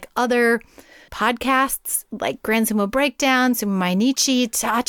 other podcasts like Grand Sumo Breakdown, Sumo Mainichi, Tachiai